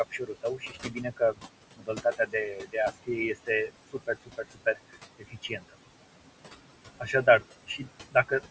capșorul tău și știi bine că modalitatea de, de a scrie este super, super, super eficientă. Așadar, și dacă